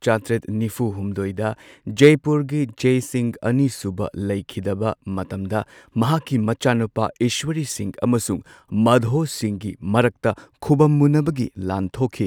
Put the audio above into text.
ꯆꯥꯇ꯭ꯔꯦꯠ ꯅꯤꯐꯨ ꯍꯨꯝꯗꯣꯏꯗ ꯖꯥꯢꯄꯨꯔꯒꯤ ꯖꯥꯢ ꯁꯤꯡꯍ ꯑꯅꯤꯁꯨꯕ ꯂꯩꯈꯤꯗꯕ ꯃꯇꯝꯗ ꯃꯍꯥꯛꯀꯤ ꯃꯆꯥꯅꯨꯄꯥ ꯏꯁ꯭ꯋꯔꯤ ꯁꯤꯡꯍ ꯑꯃꯁꯨꯡ ꯃꯥꯙꯣ ꯁꯤꯡꯍꯒꯤ ꯃꯔꯛꯇ ꯈꯨꯕꯝ ꯃꯨꯟꯅꯕꯒꯤ ꯂꯥꯟ ꯊꯣꯛꯈꯤ꯫